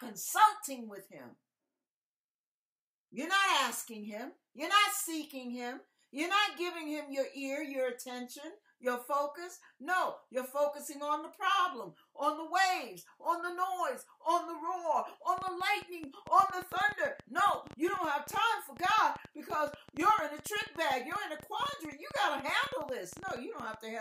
consulting with Him. You're not asking Him. You're not seeking Him. You're not giving Him your ear, your attention your focus? No, you're focusing on the problem, on the waves, on the noise, on the roar, on the lightning, on the thunder. No, you don't have time for God because you're in a trick bag, you're in a quandary. You got to handle this. No, you don't have to